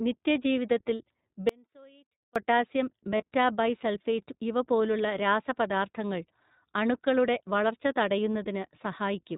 നിത്യജീവിതത്തിൽ potassium metabisulphate ഇവപോലുള്ള രാസപദാർത്ഥ ങ്ങൾ അണുക്കളുടെ വളർച്ച തടയുന്നതിനു സഹായിക്കും.